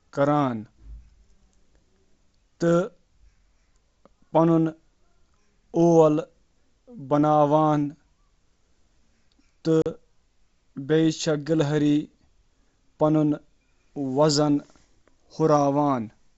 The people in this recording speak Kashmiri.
کران۔